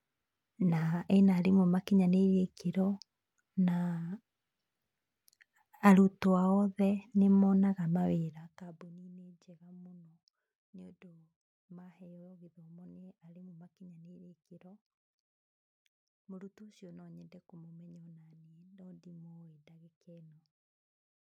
na ĩna arimũ makinyanĩirie ikĩro, na arutwo ao othe nĩ monaga mawĩra kambuni-inĩ njega mũno nĩ ũndũ maheo gĩthomo nĩ arimũ makinyanĩirie ikĩro, mũrutwo ũcio nonyende kũmũmenya onaniĩ no ndimũĩ ndagĩka ĩno.